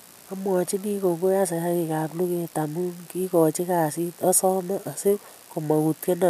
Amwachini kongoi asikarikab luget amun kiigochi kasiit, asome si komoutienon